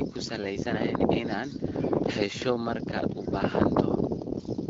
kuu sahlaysaa inaad hesho markaad u baahato.